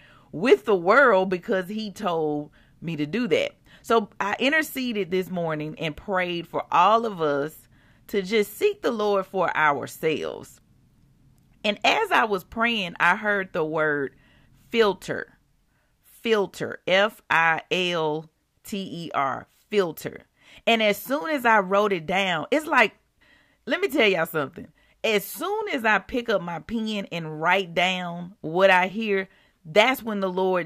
with the world because he told me to do that. So I interceded this morning and prayed for all of us to just seek the Lord for ourselves. And as I was praying, I heard the word filter. Filter. F I L T E R. Filter. And as soon as I wrote it down, it's like, let me tell y'all something. As soon as I pick up my pen and write down what I hear, that's when the Lord